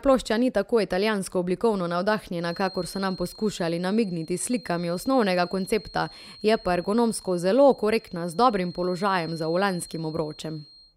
plošča ni tako italijansko oblikovno navdahnjena, kakor so nam poskušali namigniti s slikami osnovnega koncepta, je pa ergonomsko zelo korektna, z dobrim položajem za volanskim obročem.